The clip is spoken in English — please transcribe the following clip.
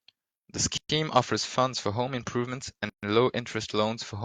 The scheme offers funds for home improvements, and low interest loans for